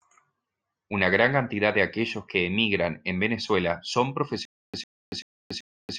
Una gran cantidad de aquellos que emigran en Venezuela son profesionales